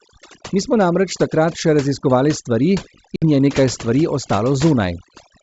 Mi smo namreč takrat še raziskovali stvari in je nekaj stvari ostalo zunaj.